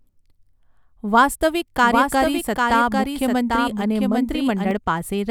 વાસ્તવિક કાર્યકારી સત્તા મુખ્યમંત્રી અને મંત્રીમંડળ પાસે